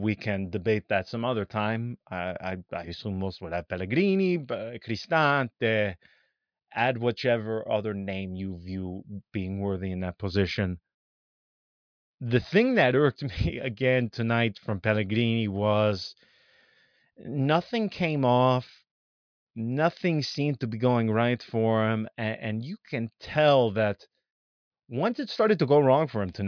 we can debate that some other time. I, I, I assume most would have Pellegrini, Cristante, add whichever other name you view being worthy in that position. The thing that irked me again tonight from Pellegrini was nothing came off, nothing seemed to be going right for him. And, and you can tell that once it started to go wrong for him